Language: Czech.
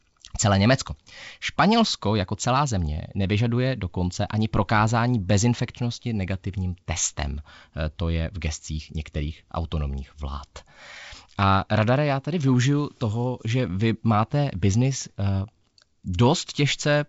celé Německo. Španělsko jako celá země nevyžaduje dokonce ani prokázání bezinfekčnosti negativním testem. To je v gestcích některých autonomních vlád. A radare, já tady využiju toho, že vy máte biznis dost těžce